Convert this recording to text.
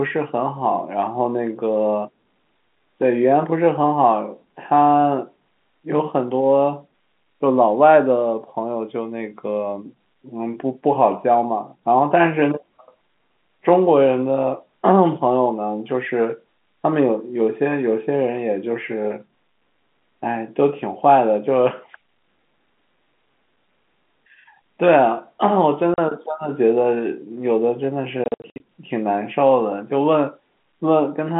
是很好，然后那个对语言不是很好，他有很多就老外的朋友就那个嗯不不好交嘛，然后但是呢中国人的 朋友呢，就是他们有有些有些人也就是。哎，都挺坏的，就 对啊，我真的真的觉得有的真的是挺挺难受的，就问问跟他